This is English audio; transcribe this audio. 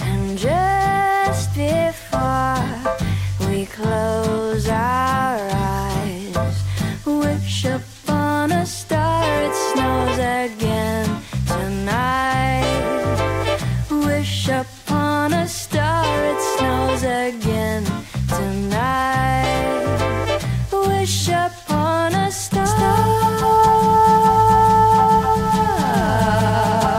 tonight. Wish upon a star.